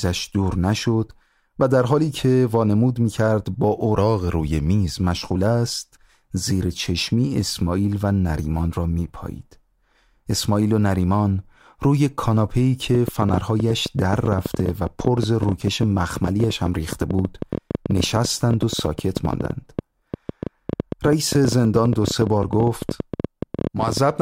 میزش دور نشد و در حالی که وانمود می کرد با اوراق روی میز مشغول است زیر چشمی اسماعیل و نریمان را می پایید. اسماعیل و نریمان روی کاناپه‌ای که فنرهایش در رفته و پرز روکش مخملیش هم ریخته بود نشستند و ساکت ماندند رئیس زندان دو سه بار گفت معذب